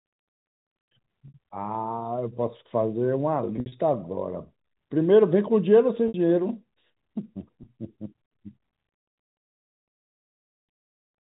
Ah, eu posso fazer uma lista agora. Primeiro, vem com dinheiro ou sem dinheiro?